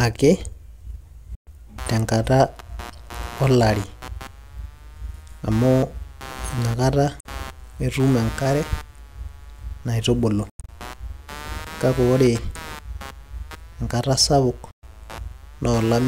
ake tenkata olari amu inakata etum enkare naitubulu, kake ore enkata sapuk naa